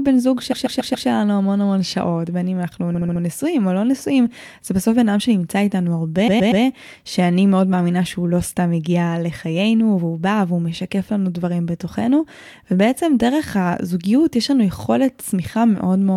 הבן זוג שלנו המון המון שעות, בין אם אנחנו נשואים או לא נשואים, זה בסוף בן אדם שנמצא איתנו הרבה, שאני מאוד מאמינה שהוא לא סתם הגיע לחיינו והוא בא נפלא והוא משקף לנו דברים בתוכנו, ובעצם דרך הזוגיות יש לנו יכולת צמיחה מאוד מאוד